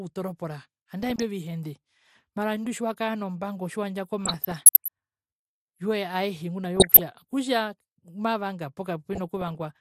vitoropora andae imbio vihende mara indi tjiwakara nombango tjiwakara tjiwandja komasa yoe aehe kutja mavanga poo kapena kuvangwa